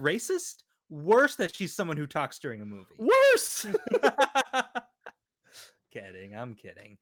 racist, worse that she's someone who talks during a movie. Worse. kidding. I'm kidding.